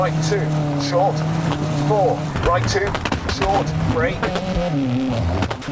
right two, short, four, right two, short, brake.